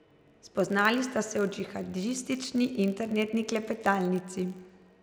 Spoznali sta se v džihadistični internetni klepetalnici.